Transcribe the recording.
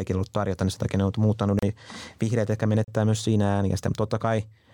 kaikille ollut tarjota, niin sen takia ne on muuttanut, niin vihreät ehkä menettää myös siinä ääniä. Sitten totta kai